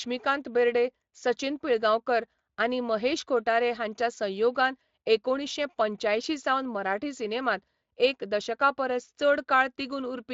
लक्ष्मीकांत बेरडे, सचिन पिलगांवकार आनी महेश कोठारे हांच्या संयोगान एकुणीशें पंच्यांयशीं सावन मराठी सिनेमांत एक दशका परस चड काळ तिगून उरपी